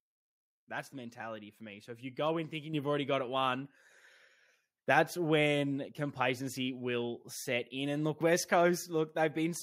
That's the mentality for me. So if you go in thinking you've already got it won, that's when complacency will set in. And look, West Coast, look, they've been